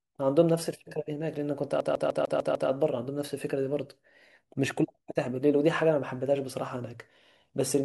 عندهم نفس الفكرة دي هناك لأن أنا كنت قاعد بره عندهم نفس الفكرة دي برضه مش كله فاتح بالليل ودي حاجة أنا ما حبيتهاش بصراحة هناك بس